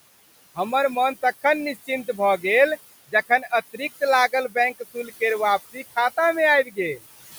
हमर मन तखन निश्चिन्त भऽ गेल जखन अतिरिक्त लागल बैंक शुल्क केर वापसी खातामे आबि गेल।